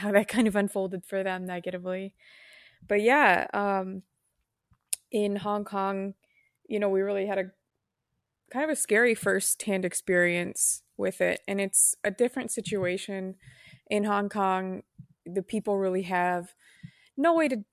how that kind of unfolded for them negatively but yeah um in hong kong you know we really had a kind of a scary first-hand experience with it and it's a different situation in Hong Kong the people really have no way to